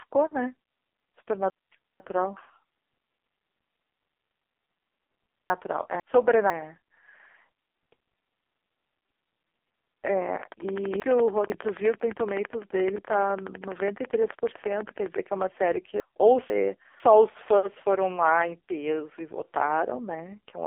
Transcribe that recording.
ficou, né? Supernatural. Sobrenatural, é. É, e tu viu que o Rotten Tomatoes dele tá 93% quer dizer que é uma série que ou só os fãs foram lá em peso e votaram, né? Que é uma